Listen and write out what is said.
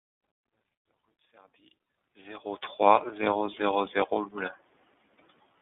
vingt-neuf rue de Serbie, zéro trois, zéro zéro zéro, Moulins